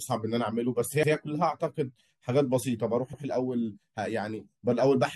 صعب ان انا اعمله بس هي كلها اعتقد حاجات بسيطه بروح الاول ه- يعني بالاول بحجز